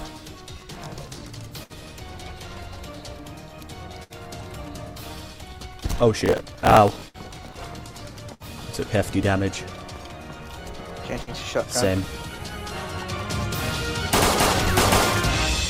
Oh shit. Ow. took hefty damage. Changing to shotgun. Same.